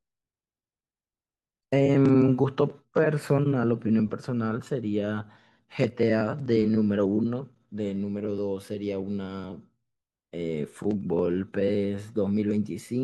en gusto personal, opinión personal, sería GTA de número uno, de número dos sería una eh, Fútbol PES veinticinco